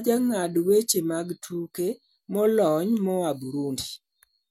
jang`ad weche mag tuke molony moa Burundi